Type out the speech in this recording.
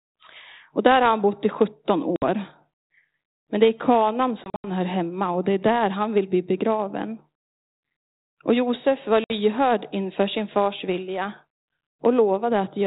Och där har han bott i 17 år. Men det är i kanan som han hör hemma och det är där han vill bli begraven. Och Josef var lyhörd inför sin fars vilja och lovade att